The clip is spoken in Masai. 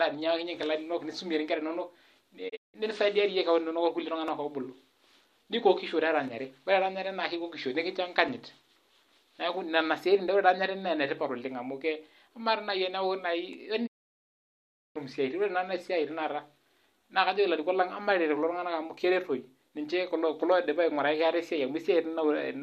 nintotie enkera enono nilakinyie sukuul[cs nisaidia doi kewon oltung'ana obulu nikokisho doi nikinjo enkanyit neeku ore eranyare naa enetipat oleng amu emaa naaji atum easiati ore taata esiai taata naa kajoki elarikok lang mataret kulo tung'ana amu kertoi ninche kulo oidipa ainguraki ataa